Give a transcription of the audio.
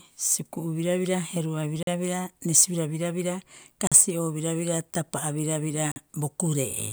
Suku'u birabira, Heruba birabira, Resiura birabira, Kasi'oo birabira, Tapa'a birabira, bo Kure'ee.